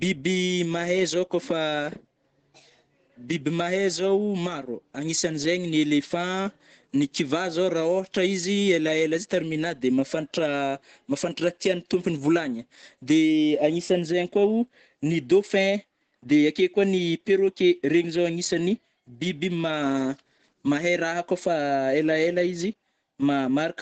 biby mahay zao kô fa, ny biby mahay zao maro, agnisan zegny ny elephant, ny kiva zao ra oatra izy elaela tsy tarimina de mafantatra -mafantatrà ra tiany tômpony volanignyde agnisan'zay koa o ny dauphin, de akeo koao ny perroquet regny zao agnisany biby ma- mahay raha kô fa elaela izy maharaka